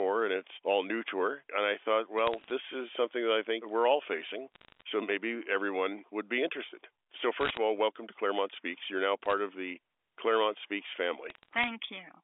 before and it's all new to her. And I thought, well, this is something that I think we're all facing. So maybe everyone would be interested. So, first of all, welcome to Claremont Speaks. You're now part of the Claremont Speaks family. Thank you.